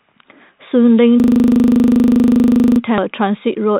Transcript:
Soon Leng Temple Transit Road and Ottawa Road